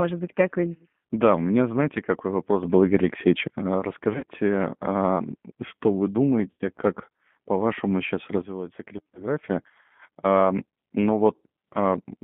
может быть, какой-нибудь. Да, у меня, знаете, какой вопрос был, Игорь Алексеевич? А, расскажите, а, что вы думаете, как, по-вашему, сейчас развивается криптография? А, но вот